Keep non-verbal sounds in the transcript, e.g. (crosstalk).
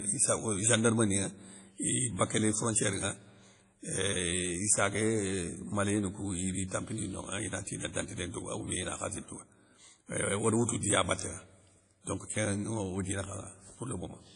(hesitation) gendarmeni ŋa iy bakéli frontiére nŋa, éuuh issagué malien ni kou ini tan mpidini nonŋa inati na dantité ntouga oubien ina khalssi ntouga. Euuuh ode woutou diya baténŋa, donc kénŋo odi nakhanŋa pour le moment.